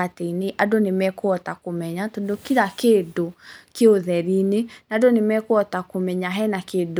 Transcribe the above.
gatagatĩ-inĩ andũ nĩ mekũhota kũmenya tondũ kila kĩndũ kĩ ũtheri-inĩ. Andũ nĩ mekũhota kũmenya hena